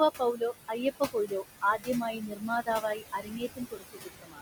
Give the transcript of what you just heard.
Paulo Ayyappa Coelho ആദ്യമായി നിർമ്മാതാവായി അരങ്ങേറ്റം കുറിച്ച ചിത്രമാണ്.